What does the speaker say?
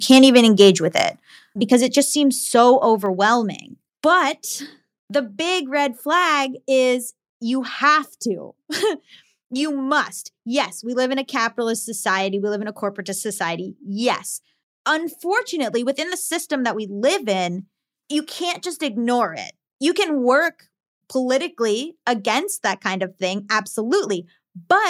can't even engage with it because it just seems so overwhelming. But the big red flag is you have to. you must. Yes, we live in a capitalist society. We live in a corporatist society. Yes. Unfortunately, within the system that we live in, you can't just ignore it. You can work politically against that kind of thing, absolutely.